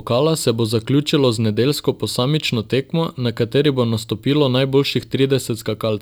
pokala se bo zaključilo z nedeljsko posamično tekmo, na kateri bo nastopilo najboljših trideset skakalcev.